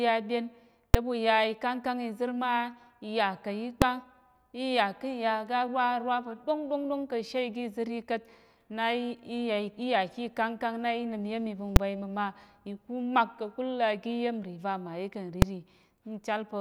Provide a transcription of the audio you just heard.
aɓyen te ɓuya ikangkang izir ma iya ka̱yi kpa iya kiya aga arwa pa̱ ɗóngɗóngɗong kashe iziryi ka̱t na iyaki kangkang na inim iyem ivingva ima̱ma ikú mak kakul agiyemri va̱ mayi ka̱n riri nchalpa̱